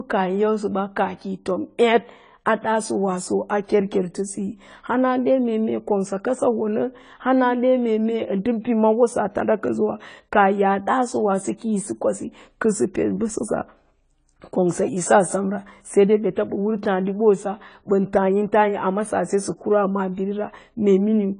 kaah yin yausə bə, kaah ki yi tom béɗ a ɗasso waaso a kerkerto suyo hana keme mee kongsa kasa wono, hana leme ndə hanabi yi wosə a tanda kənsowa, kaah yaa daasowaaso ki yi sə kwasi kə sə peɗ mbəsəsa kongsa'isa semra, sai dai ɓeta ɓə wər tááɗi bosa bən tááyin tááyi amma sə kuraa a maabiri ra mee minin